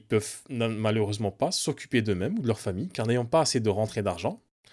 peuvent malheureusement pas s'occuper d'eux-mêmes ou de leur famille, car n'ayant pas assez de rentrées d'argent,